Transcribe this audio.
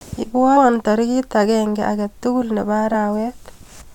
Ibwatwa tarik agenge akatukul nebo arawet.